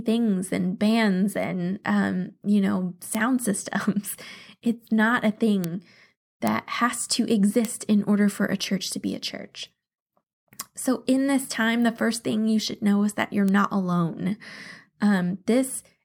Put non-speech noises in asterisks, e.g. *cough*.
things and bands and, um, you know, sound *laughs* systems. It's not a thing that has to exist in order for a church to be a church. So, in this time, the first thing you should know is that you're not alone. Um, this